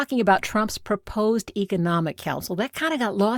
about Trump's proposed economic council. That kind of got lost